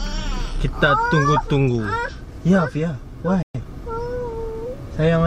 Kita tunggu-tunggu Ya Fia Why? Sayang